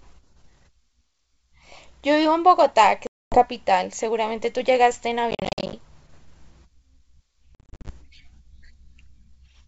Yo vivo en Bogotá, que capital. Seguramente tú llegaste en avión ahí.